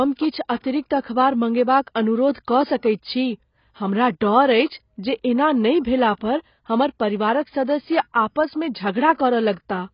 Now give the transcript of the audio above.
हम किछु अतिरिक्त अखबार मङ्गेबाक अनुरोध कऽ सकैत छी? हमरा डर अछि जे एना नहि भेलापर हमर परिवारक सदस्य आपसमे झगड़ा करऽ लगताह।